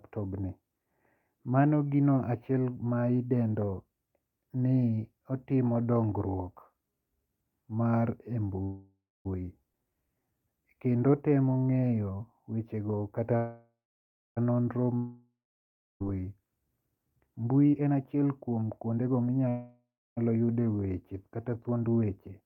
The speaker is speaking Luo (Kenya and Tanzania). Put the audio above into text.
laptobni. Mano gino achiel ma idendo ni otimo dongruok mar e mbui. Kendo otemo ng'eyo weche go kata nonro mbui. Mbui en achiel kuom kuonde go minyalo yude weche kata thuond weche.